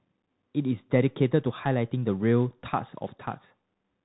it is dedicated to highlighting the real turds of turds